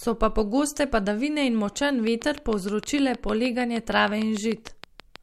So pa pogoste padavine in močan veter povzročile poleganje trave in žit.